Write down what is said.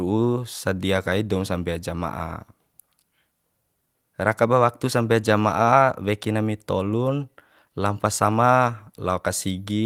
ru'u sadia kai doum sabea jama'a rakaba waktu sambea jama'a weki nami tolun lampa sama lao ka sigi